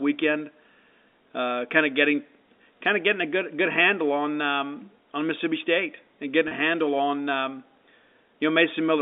weekend, uh, kind of getting kind of getting a good good handle on um, on Mississippi State and getting a handle on um, you know Mason Miller.